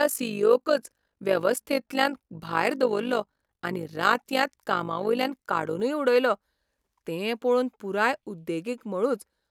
C. E. O. कच वेवस्थेंतल्यान भायर दवल्लो आनी रातयांत कामावयल्यान काडूनय उडयलो तें पळोवन पुराय उद्देगीक मळूच